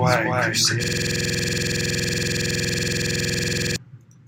why crusaders